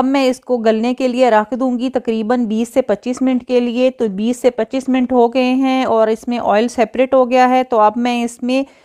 अब मैं इसको गलने के लिए रख दूँगी तकरीबन 20 से 25 मिनट के लिए तो 20 से 25 मिनट हो गए हैं और इसमें ऑयल सेपरेट हो गया है तो अब मैं इसमें